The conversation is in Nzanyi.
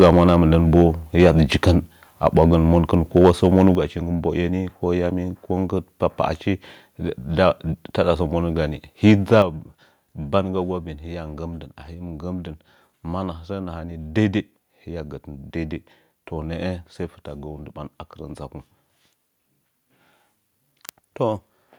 ga mwana mtudən bo hiya dzi jikən a ɓwagən monkɨn sənə monugachi nggɨ nibo'ə ni ko yami nggɨ papa'achi tada səə monən gaani hii dzaa ban gaagu avin hiya ngganidɨn ahmi nggəmdɨn ma sə nahani deidei hiya gəlɨn deidei to nə'ə sə fɨtə gə'ən ndɨɓan ka ndzaku to